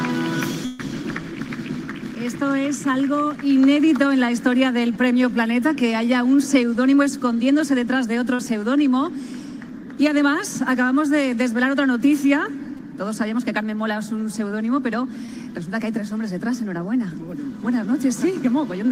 Esto es algo inédito en la historia del Premio Planeta, que haya un seudónimo escondiéndose detrás de otro seudónimo. Y además, acabamos de desvelar otra noticia. Todos sabíamos que Carmen Mola es un seudónimo, pero resulta que hay tres hombres detrás. Enhorabuena. Buenas noches, sí, qué mogollón